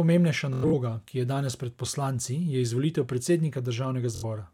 Najpomembnejša naloga, ki je danes pred poslanci, je izvolitev predsednika državnega zbora.